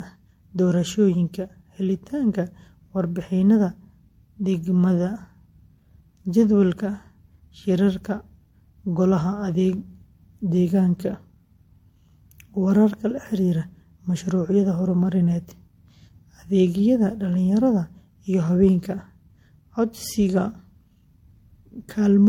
doorashooyinka, helitaanka warbixinnada degmada, jadwalka shirarka golaha deegaanka, wararka la xiriira mashruucyada horumarineed, adeegyada dhallinyarada iyo haweenka, codsiga